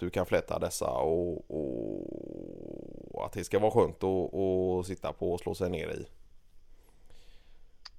du kan fläta dessa och, och att det ska vara skönt att, att sitta på och slå sig ner i.